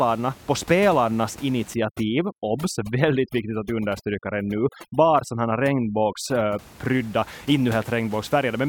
på spelarnas initiativ, obs, väldigt viktigt att understryka det nu, bar sådana här regnbågsprydda, eh, inte nu helt regnbågsfärgade, men